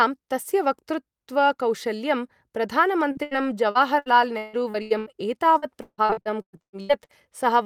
तस्य वक्तृत्वकौशल्यं प्रधानमन्त्रिणं जवाहर् लाल् नेहरू वर्यं एतावत् प्रभावितं कृतं, यत् सः,